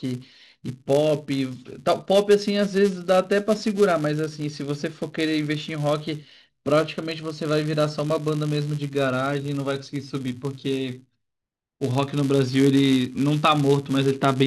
e pop, e tal, pop assim, às vezes dá até para segurar, mas assim, se você for querer investir em rock, praticamente você vai virar só uma banda mesmo de garagem e não vai conseguir subir, porque o rock no Brasil, ele não tá morto, mas ele tá bem